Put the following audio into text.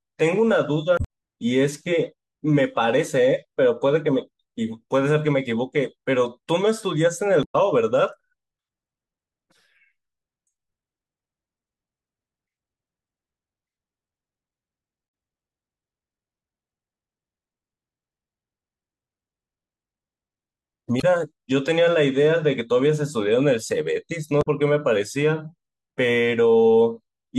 tengo una duda y es que me parece, ¿eh? pero puede que me y puede ser que me equivoque, pero tú no estudiaste en el Cobao, ¿verdad? Mira, yo tenía la idea de que todavía se estudiado en el Cebetis, no por qué me parecía, pero... Y